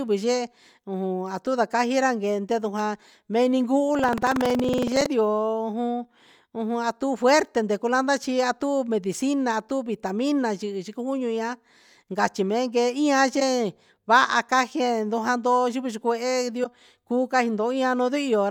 yee atora ca yee ndenduja veninjula ndaa meni yee ndioo jun ujun atu juerte ndecu landa chia a tuu medicina atu vitamina yɨɨ jucu ndia gachi mee ndehia yee vaha caje ndoo jandoo yucu yucuehe ndioo ju caji ndo iha noo iyo